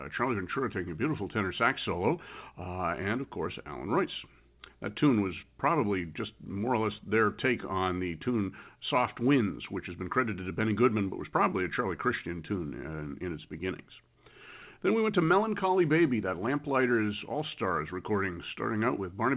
Charlie Ventura taking a beautiful tenor sax solo, uh, and of course, Allan Reuss. That tune was probably just more or less their take on the tune Soft Winds, which has been credited to Benny Goodman, but was probably a Charlie Christian tune in, in its beginnings. Then we went to Melancholy Baby, that Lamplighters All Stars recording, starting out with Barney